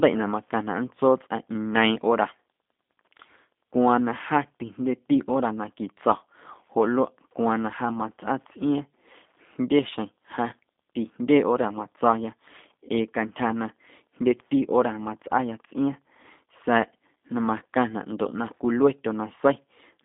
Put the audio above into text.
jndeiꞌnaꞌ macaⁿnaꞌ nntso tsꞌaⁿ ñeeⁿ hora, cwaaⁿ na ja tijndyeti hora na quitso̱ joꞌ luaꞌ cwaaⁿ na ja matsꞌa tsꞌiaaⁿ jndye xjeⁿ ja tijndye hora matso̱ya ee cantyja na jndye jndyeti hora matsꞌaya tsꞌiaaⁿ sa̱a̱ na macaⁿnaꞌ ndoꞌ na cwilue tyonasei